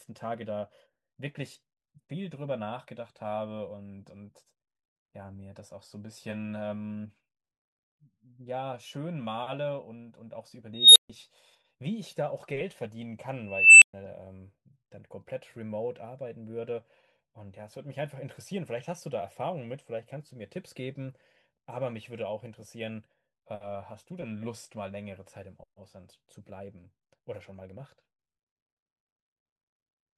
Tage da wirklich viel drüber nachgedacht habe und, und ja, mir das auch so ein bisschen. ähm, ja, schön male und, und auch so überlege, ich, wie ich da auch Geld verdienen kann, gerne ähm, dann komplett remote arbeiten würde. Und ja, es würde mich einfach interessieren. Vielleicht hast du da Erfahrungen mit, vielleicht kannst du mir Tipps geben, aber mich würde auch interessieren, äh, hast du denn Lust, mal längere Zeit im Ausland zu bleiben? Oder schon mal gemacht?